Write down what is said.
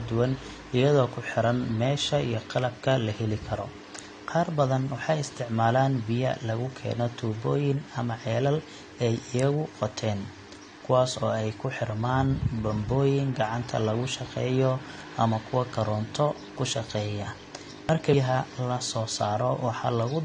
duwan iyadoo ku xiran meesha iyo qalabka la heli karo. Qaar badan waxay isticmaalaan biyo lagu keeno tuubooyin ama ceelal ay iyagu qoteen, kuwaas oo ay ku xirmaan bambooyin gacanta lagu shaqeeyo ama kuwa koronto ku shaqeeya. Marka biyaha la soo saaro, waxaa lagu